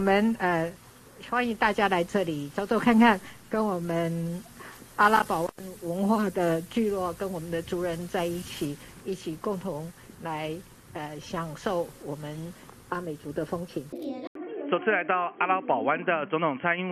们呃欢迎大家来这里走走看看，跟我们阿拉堡文化的聚落，跟我们的族人在一起，一起共同来。呃，享受我们阿美族的风情。首次来到阿劳堡湾的总统蔡英